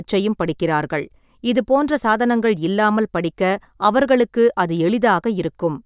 அச்சையும் படிக்கிறார்கள், இது போன்ற சாதனங்கள் இல்லாமல் படிக்க அவர்களுக்கு அது எளிதாக இருக்கும்.